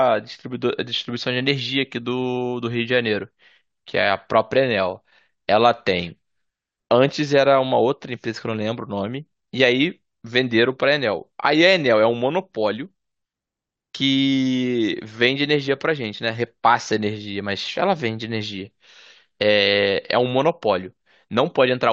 distribuido- distribuição de energia aqui do, do Rio de Janeiro. que é a própria Enel, ela tem. Antes era uma outra empresa que eu não lembro o nome, e aí venderam para a Enel. Aí a Enel é um monopólio que vende energia para gente, né? Repassa energia, mas ela vende energia é, é um monopólio. Não pode entrar